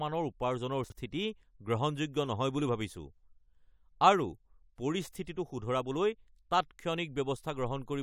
উপাৰ্জনৰ স্থিতি গ্ৰহণযোগ্য নহয় বুলি ভাবিছো আৰু পৰিস্থিতিটো শুধৰাবলৈ তাৎক্ষণিক ব্যৱস্থা গ্ৰহণ